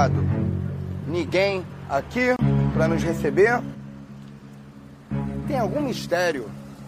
Ninguém aqui para nos receber. Tem algum mistério